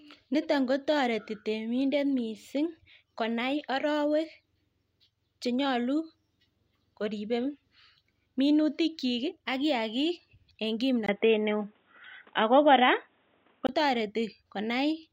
Niton kotoreti temindet mising konai arawek chenyolu koribe minutikyik ak kiyagik en kimnatet neo. Ago kora kotoreti konai